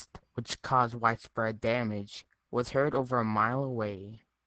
which caused widespread damage, was heard over a mile away.